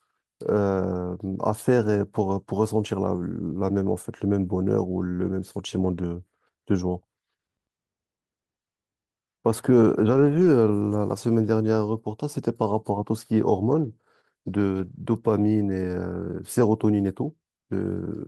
euh, à faire et pour, pour ressentir la, la même, en fait, le même bonheur ou le même sentiment de, de joie. Parce que j'avais vu euh, la, la semaine dernière un reportage, c'était par rapport à tout ce qui est hormones, de dopamine et euh, sérotonine et tout, de,